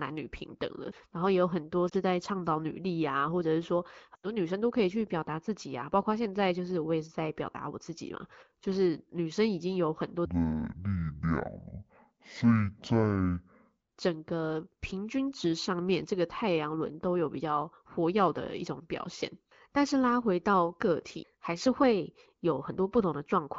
男女平等了。然后也有很多是在倡导女力呀，或者是说很多女生都可以去表达自己呀。包括现在就是我也是在表达我自己嘛，就是女生已经有很多的力量了。所以在整个平均值上面，这个太阳轮都有比较活跃的一种表现。但是拉回到个体，还是会有很多不同的状况